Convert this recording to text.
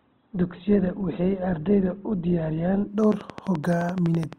Dugsiyada waxay ardayda u diyaariyaan door hoggaamineed.